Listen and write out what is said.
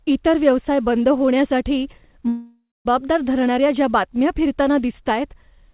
इतर व्यवसाय बंद होण्यासाठी जबाबदार धरणाऱ्या ज्या बातम्या फिरताना दिसतायत,